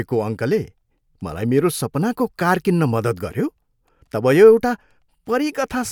गरेको अङ्कले मलाई मेरो सपनाको कार किन्न मद्दत गऱ्यो तब यो एउटा परी कथा